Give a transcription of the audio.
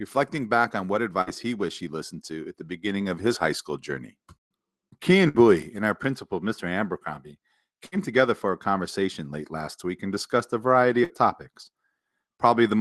reflecting back on what advice he wished he listened to at the beginning of his high school journey. Kian Bowie and our principal, Mr. Abercrombie, came together for a conversation late last week and discussed a variety of topics. Probably the